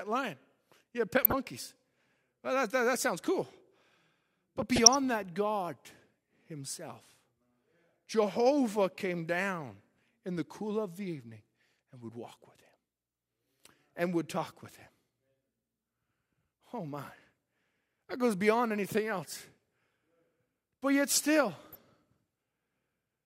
lion, he had pet monkeys. Well, that, that, that sounds cool. But beyond that, God himself, Jehovah came down in the cool of the evening and would walk with him and would talk with him Oh my. That goes beyond anything else. But yet, still,